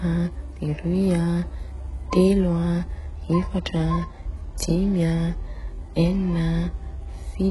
an de roy an, telo, efatra an, dimy an, enina an,